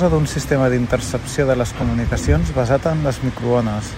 d'un sistema d'intercepció de les comunicacions basat en les microones.